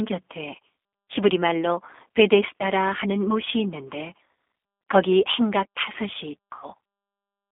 곁에 히브리 말로 베데스다라 하는 못이 있는데 거기 행각 다섯이 있고